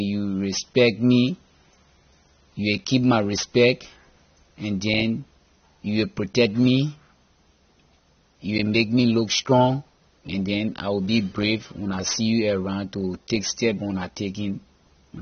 you respect me you will keep my respect and then you will protect me you will make me look strong and then I will be brave when I see around to take step when I taking when